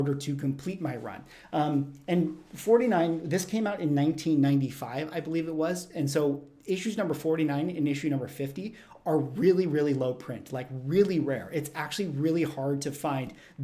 order to complete my run. Um, and 49, this came out in 1995, I believe it was. And so issues number 49 and issue number 50 are really, really low print, like really rare. It's actually really hard to find